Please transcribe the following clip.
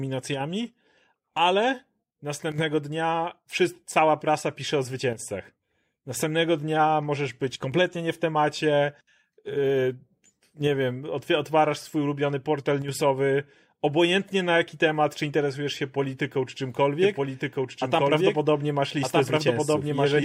nominacjami, ale następnego dnia wszyscy, cała prasa pisze o zwycięzcach. Następnego dnia możesz być kompletnie nie w temacie, y, nie wiem, otwierasz swój ulubiony portal newsowy, obojętnie na jaki temat, czy interesujesz się polityką, czy czymkolwiek, a tam prawdopodobnie masz listę zwycięzców. I jeżeli